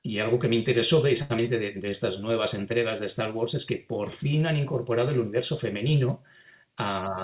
y algo que me interesó precisamente de, de estas nuevas entregas de Star Wars es que por fin han incorporado el universo femenino, a-